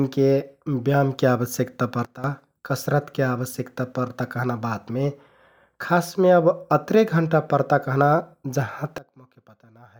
दिनके ब्यायामके आवश्यकता परता, कसरतके आवश्यकता परता । कहना बातमे खासमे अब अतरे घण्टा परता कहना जहाँ तक मोहके पता ना